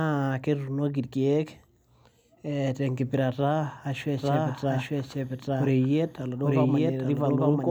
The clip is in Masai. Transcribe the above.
naa etunoki ilkeek te nkipirata ashu eshepita oreyiet oladuo permanent loruko